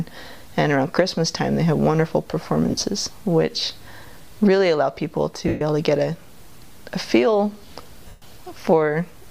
And around Christmas time, they have wonderful performances, which really allow people to able to get a, a feel for